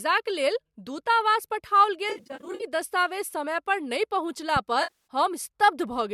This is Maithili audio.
वीजाक लेल दूतावास पठाओल गेल जरूरी दस्तावेज समय पर नहि पहुँचला पर हम स्तब्ध भऽ